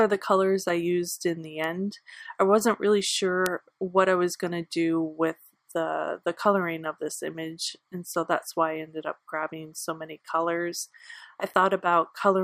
are the colors I used in the end. I wasn't really sure what I was going to do with the, the coloring of this image, and so that's why I ended up grabbing so many colors. I thought about